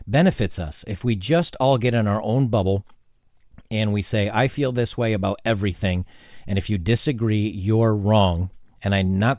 benefits us. If we just all get in our own bubble and we say, I feel this way about everything, and if you disagree, you're wrong, and I'm not